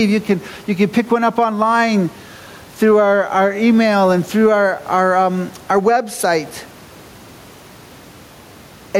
You can, you can pick one up online through our, our email and through our, our, um, our website. And